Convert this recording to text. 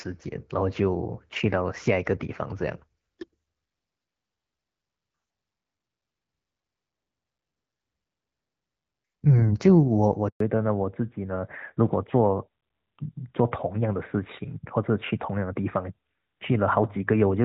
时间，然后就去到下一个地方这样。嗯，就我我觉得呢，我自己呢，如果做做同样的事情，或者去同样的地方，去了好几个月，我就